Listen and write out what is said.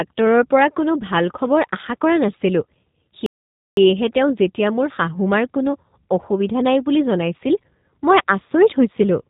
ডাক্তৰৰ পৰা কোনো ভাল খবৰ আশা কৰা নাছিলো সেয়েহে তেওঁ যেতিয়া মোৰ শাহু মাৰ কোনো অসুবিধা নাই বুলি জনাইছিল মই আচৰিত হৈছিলোঁ।